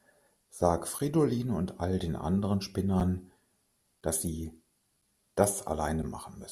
Sag Fridolin und all den anderen Spinnern, dass sie das alleine machen